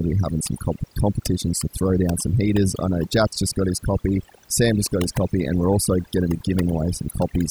to be having some comp- competitions to throw down some heaters. I know Jats just got his copy, Sam just got his copy, and we're also going to be giving away some copies